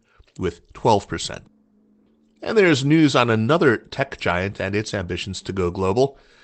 with 12%. And there's news on another tech giant and its ambitions to go global.